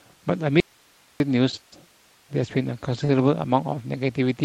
but amid news there's been a considerable amount of negativity